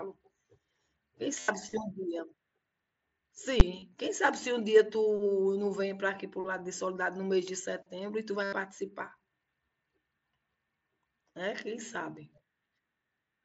Quem sabe se um dia. Sim, quem sabe se um dia tu não vem para aqui para o lado de Solidariedade no mês de setembro e tu vai participar, né? Quem sabe?